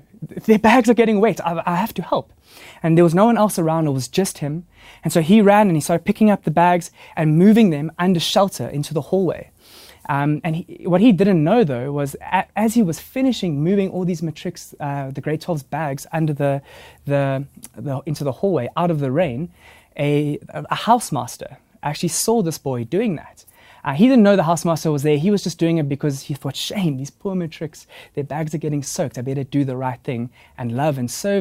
their bags are getting wet, I, I have to help. And there was no one else around, it was just him. And so he ran and he started picking up the bags and moving them under shelter into the hallway. Um, and he, what he didn't know though was a, as he was finishing moving all these matrics, uh, the grade 12's bags under the, the, the, into the hallway out of the rain, a, a housemaster actually saw this boy doing that. Uh, he didn't know the housemaster was there. He was just doing it because he thought, shame, these poor matrics, their bags are getting soaked. I better do the right thing and love and serve